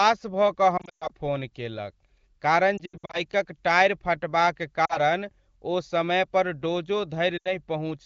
भऽ कऽ हमरा फोन केलक कारण जे बाइकक टायर फटबाक कारण ओ समय पर डोजो धरि नहि पहुँचि